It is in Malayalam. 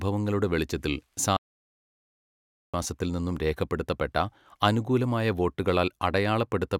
അനുഭവങ്ങളുടെ വെളിച്ചത്തിൽ വിശ്വാസത്തിൽ നിന്നും രേഖപ്പെടുത്തപ്പെട്ട അനുകൂലമായ വോട്ടുകളാൽ അടയാളപ്പെടുത്തപ്പെട്ടതാണ്